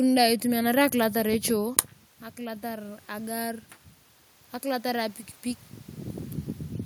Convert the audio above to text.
echoo agari dae. akulatar apikpik